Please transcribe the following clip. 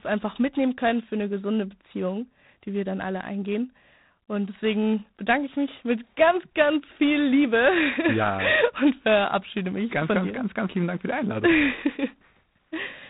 einfach mitnehmen können für eine gesunde Beziehung, die wir dann alle eingehen. Und deswegen bedanke ich mich mit ganz, ganz viel Liebe ja. und verabschiede mich. Ganz, ganz, dir. ganz, ganz lieben Dank für die Einladung.